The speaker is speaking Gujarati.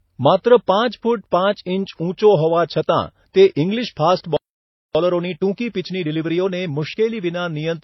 માત્ર પાંચ ફૂટ પાંચ ઇંચ ઊંચો હોવા છતાં, તે ઇંગ્લિશ ફાસ્ટ બોલરોની ટૂંકી પિચની ડીલીવરીઓને મુશ્કેલી વિના નિયંત્રિત